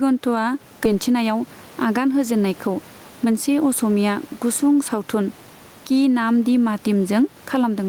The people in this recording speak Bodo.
दिगनथ'आ फावदिन्थिनायाव आगान होजेननायखौ मोनसे अस'मिया गुसुं सावथुन की नाम दी मतीमजों खालामदोंमोन।